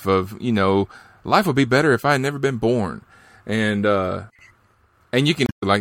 of you know, life would be better if I had never been born, and uh, and you can like